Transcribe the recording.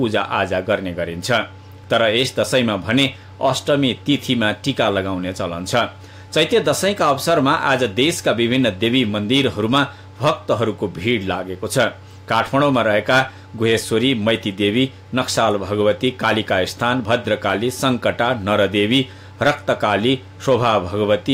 पूजा आजा गर्ने गरिन्छ तर यस दसैँमा भने अष्टमी तिथिमा टिका लगाउने चलन छ चैत्य दसैँका अवसरमा आज देशका विभिन्न देवी मन्दिरहरूमा भक्तहरूको भिड लागेको छ काठमाडौँमा रहेका गुहेश्वरी मैती देवी नक्साल भगवती कालिका स्थान भद्रकाली सङ्कटा नरदेवी रक्तकाली शोभा भगवती